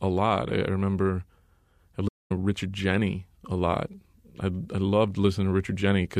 a lot. I remember I to Richard Jeni a lot I, I loved listening to Richard Jeni because